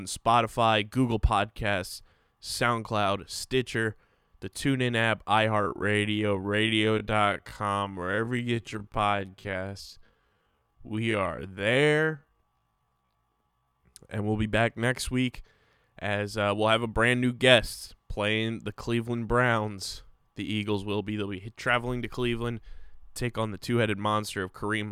Spotify, Google Podcasts, SoundCloud, Stitcher, the TuneIn app, iHeartRadio, radio.com, wherever you get your podcasts. We are there. And we'll be back next week as uh, we'll have a brand new guest playing the Cleveland Browns. The Eagles will be. They'll be traveling to Cleveland, take on the two headed monster of Kareem